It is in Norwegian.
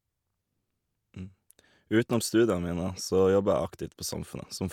Utenom studiene mine så jobber jeg aktivt på Samfundet, som